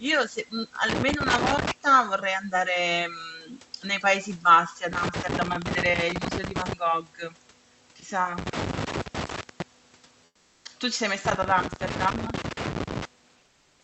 Io se- mh, almeno una volta vorrei andare mh, nei Paesi Bassi, ad Amsterdam, a vedere il museo di Van Gogh. Ti sa? Tu ci sei mai stata ad Amsterdam?